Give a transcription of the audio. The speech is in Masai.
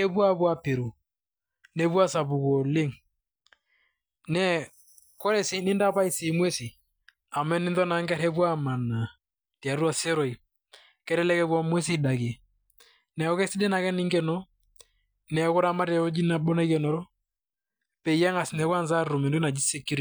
kepuo apuo apiru, nepuo asapuku oleng. Naa koree sii nitapash inguesin amu tenincho inkera epuo amana tiatua iseroi kelelek epuo ing'uesi aidakie. Neeku kisidai naake teninkeno neeku iramat tewei nebo peyie eng'as naake atum entoki naji security.